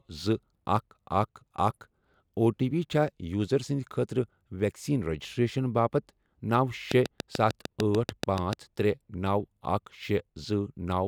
زٕ، اکھ، اکھ، اکھ، او ٹی پی چھا یوزر سٕنٛدۍ خٲطرٕ ویکسین رجسٹریشن باپتھ نو، شے، ستھ، أٹھ، پانژھ، ترے، نو، اکھ، شے، زٕ، نو،